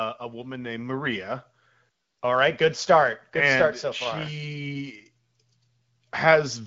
a woman named Maria. All right, good start. Good start so far. She has